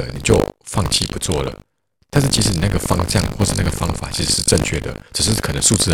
你就放弃不做了。但是，即使你那个方向或是那个方法其实是正确的，只是可能数字